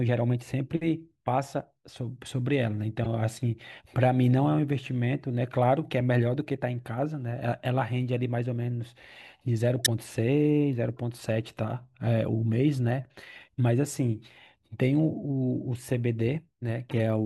geralmente sempre passa so- sobre ela, né? Então, assim, para mim não é um investimento, né? Claro que é melhor do que estar em casa, né? Ela ela rende ali mais ou menos de 0,6, 0,7, tá? É, o mês, né? Mas assim, tem o, o, o CBD, né? Que é o